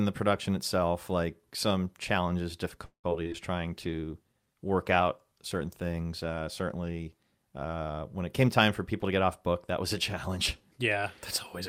the production itself, like some challenges, difficulties trying to work out certain things. Uh, certainly, uh, when it came time for people to get off book, that was a challenge. Yeah, that's always